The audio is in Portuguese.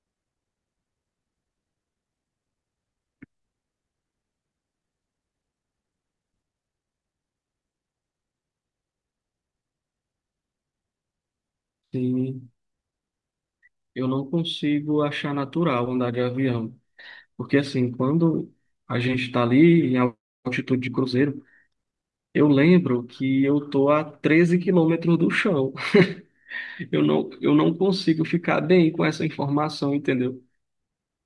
Sim, eu não consigo achar natural andar de avião. Porque assim, quando a gente está ali em altitude de cruzeiro, eu lembro que eu tô a 13 quilômetros do chão. eu não, eu não consigo ficar bem com essa informação, entendeu?